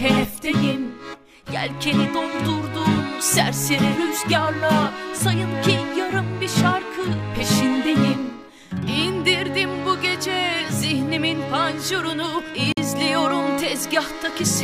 kenefteyim Yelkeni doldurdum serseri rüzgarla Sayın ki yarım bir şarkı peşindeyim İndirdim bu gece zihnimin panjurunu izliyorum tezgahtaki